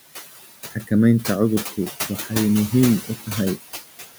Xakamaynta cudurku waxay muhiim u tahay